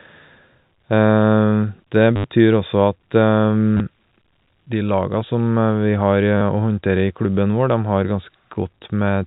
Det betyr også at de laga som vi har og håndterer i klubben vår, dem har ganske godt med